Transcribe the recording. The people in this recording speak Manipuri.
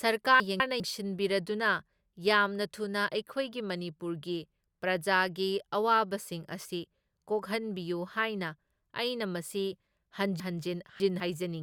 ꯁꯔꯀꯥꯔꯅ ꯌꯦꯡꯁꯤꯟꯕꯤꯔꯗꯨꯅ ꯌꯥꯝꯅ ꯊꯨꯅ ꯑꯩꯈꯣꯏꯒꯤ ꯃꯅꯤꯄꯨꯔꯒꯤ ꯄ꯭ꯔꯖꯥꯒꯤ ꯑꯋꯥꯕꯁꯤꯡ ꯑꯁꯤ ꯀꯣꯛꯍꯟꯕꯤꯌꯨ ꯍꯥꯏꯅ ꯑꯩꯅ ꯃꯁꯤ ꯍꯟꯖꯤꯟ ꯍꯟꯖꯤꯟ ꯍꯥꯏꯖꯅꯤꯡꯏ꯫